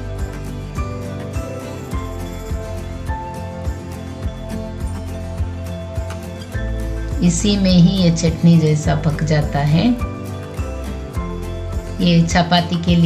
इसी में ही ये चटनी जैसा पक जाता है ये चपाती के